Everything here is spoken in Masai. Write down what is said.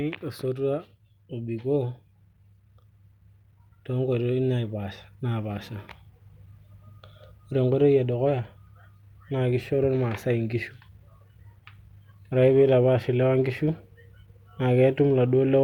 osotua obikoo toonkoitoi napaasha ore enkoitoi edukuya naa kishoro iltung'anak inkishu ore ake piitapash ilewa inkishu naa ketum iladuo lewa